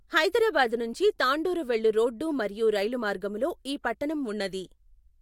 హైదరాబాదు నుంచి తాండూర్ వెళ్ళు రోడ్డు మరియు రైలు మార్గములో ఈ పట్టణం ఉన్నది.